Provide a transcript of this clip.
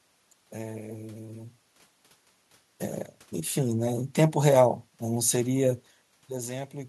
enfim, né? Em tempo real. né? Não seria, por exemplo,